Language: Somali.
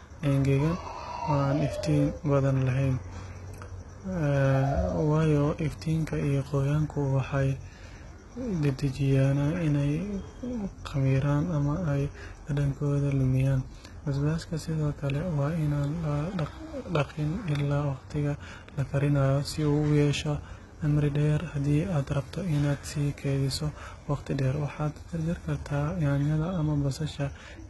engegan oo aan iftiin badan lahayn waayo iftiinka iyo qoyaanku waxay dedejiyaan inay khamiiraan ama ay dhadhankooda lumiyaan basbaaska sidoo kale waa in aan la dhaqiin ilaa waqtiga la karinayo si uu u yeesho cimri dheer hadii aad rabto inaad sii keydiso waqti dheer waxaad jarjari kartaa yaanyada ama basasha